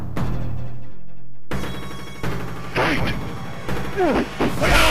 Fight. No,